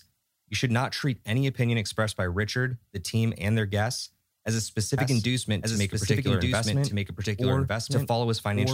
You should not treat any opinion expressed by Richard, the team, and their guests as a specific inducement to make a particular investment or to follow his financial